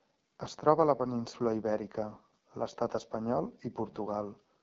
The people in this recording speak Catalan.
Es troba a la península Ibèrica: l'Estat espanyol i Portugal.